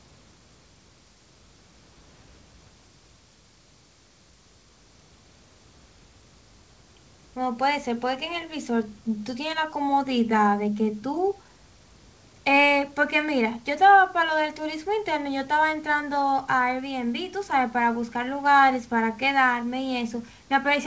No puede ser, puede que en el resort tú tienes la comodidad de que tú Eh, porque mira, yo estaba para lo del turismo interno, yo estaba entrando a Airbnb, tú sabes, para buscar lugares, para quedarme y eso. Me aparecían